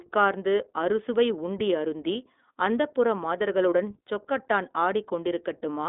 உட்கார்ந்து அறுசுவை உண்டி அருந்தி அந்தப்புர மாதர்களுடன் சொக்கட்டான் ஆடிக் கொண்டிருக்கட்டுமா.